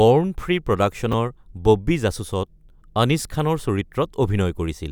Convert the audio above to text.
Born free প্ৰডাকচনৰ Bobby জাছুছত অনিছ খানৰ চৰিত্ৰত অভিনয় কৰিছিল।